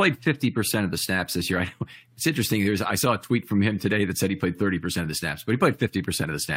played fifty percent of the snaps this year. I know it's interesting. There's I saw a tweet from him today that said he played thirty percent of the snaps, but he played fifty percent of the snaps